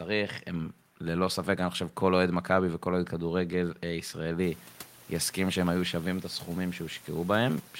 שצריך, הם ללא ספק, אני חושב, כל אוהד מכבי וכל אוהד כדורגל אה, ישראלי יסכים שהם היו שווים את הסכומים שהושקעו בהם,